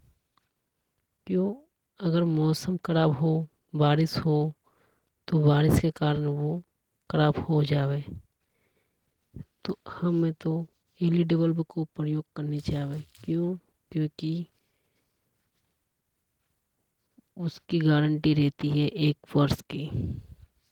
क्यों। अगर मौसम खराब हो बारिश हो तो बारिश के कारण वो खराब हो जावे तो हमें तो एलईडी बल्ब को प्रयोग करनी चावे क्योंकि उसकी गारंटी रहती हे एक वर्ष की।